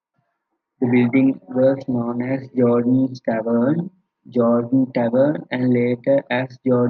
The building was known as Gordon's Tavern, Gordon Tavern and later as